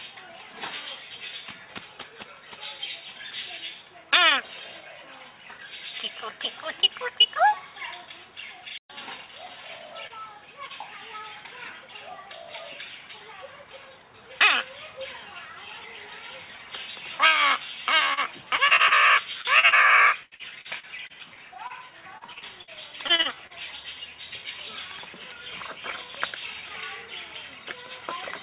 cuti, cuti, cuti.